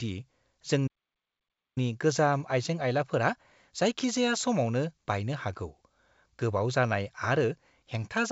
दि जोंनि गोजाम आइजें-आइलाफोरा जायखिजाया समावनो बायनो हागौ। गोबाव जानाय आरो हेंथा